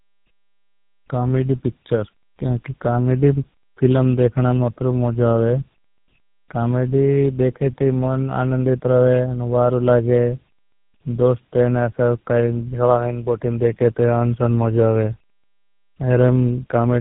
Comedy picture क्यांकि comedy film देखना मतरू। मुझावे देखे ती मुन आनंदित रहे वारु लागे ने ऐसा। काई भीला हैं बोटिन देखे ते आनसुन मुझावे कामेडी।